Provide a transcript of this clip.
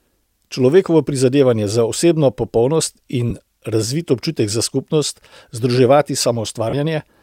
Človekovo prizadevanje za osebno popolnost in razvit občutek za skupnost, združevati samoustvarjanje